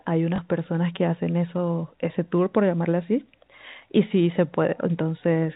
hay unas personas que hacen eso, ese tour, por llamarle así, y sí se puede. Entonces,